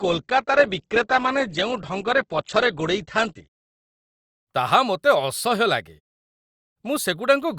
କୋଲକାତାରେ ବିକ୍ରେତାମାନେ ଯେଉଁ ଢଙ୍ଗରେ ପଛରେ ଗୋଡ଼େଇଥାନ୍ତି, ତାହା ମୋତେ ଅସହ୍ୟ ଲାଗେ। ମୁଁ ସେଗୁଡ଼ାଙ୍କୁ